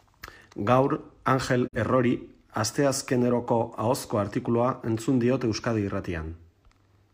Gaur Angel Errori asteazkeneroko ahozko artikulua entzun diot Euskadi Irratian.